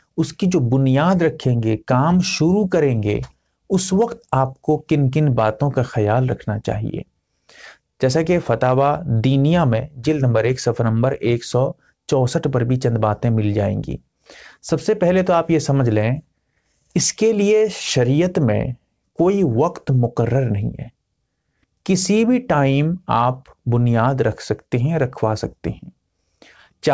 उसकी जो बुनियाद रखेंगे काम शुरू करेंगे उस वक्त आपको किन किन बातों का ख्याल रखना चाहिए जैसा कि फतावा दीनिया में जिल नंबर एक सफ़र नंबर एक सौ पर भी चंद बातें मिल जाएंगी सबसे पहले तो आप ये समझ लें इसके लिए शरीयत में कोई वक्त मुकर्र नहीं है किसी भी टाइम आप बुनियाद रख सकते हैं रखवा सकते हैं